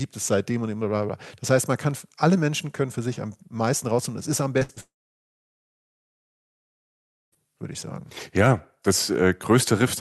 gibt es seitdem und immer. Bla Das heißt, man kann, alle Menschen können für sich am meisten raus und Es ist am besten würde ich sagen. Ja, das äh, größte Riff